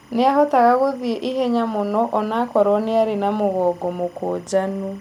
Nĩahotaga gũthiĩ ihenya mũno onakorwo niarĩ na mũgongo mũkũnjanu.